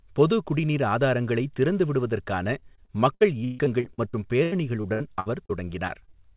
பொது குடிநீர் ஆதாரங்களைத் திறந்து விடுவதற்கான மக்கள் இயக்கங்கள் மற்றும் பேரணிகளுடன் அவர் தொடங்கினார்.